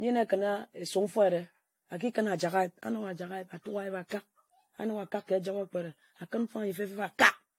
nji na esuk nfo-ere a ki kǝn ajak ayi-. Anok ajak ayip, a-tuk ayip akak ka ejak okpe-re, akǝn nfo anyi fe-e feb akak.